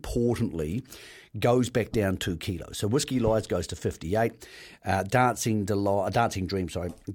importantly, goes back down two kilos. So Whiskey Lies goes to 58, uh, Dancing Deli- uh, Dancing Dream, sorry,